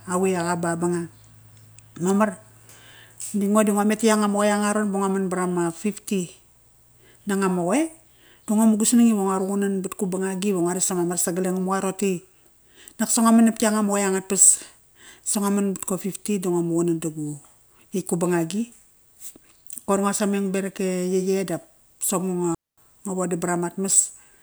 a quiaqa ba dangdang. Mamar, natk ngo di ngo meti yanga ma qoe angararon ba ngua man barama fifty nanga ma qoe, da ngo mugu sanang ive ngua res ama mar sagal e Ngamuqa roqote i naksa ngo man nap ianga ma qoe angat pas. Sa ngo man vat gu fifty da ngua muqunan dagu ietk gu bangagi Koir ngua sameng berak e yeye dap soqop ngo nga vodam vat amat mas.